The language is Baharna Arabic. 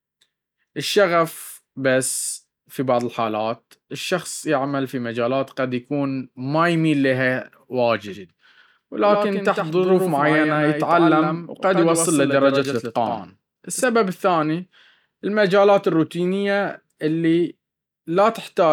الشغف بس في بعض الحلات الشخص يعمل في مجالات قد يكون ما يميل ليها واجد ولكن تحت ظروف معينة يتعلم وقد يوصل لدرجة الإتقان. السبب الثاني: المجالات الروتينية اللي لا تحتاج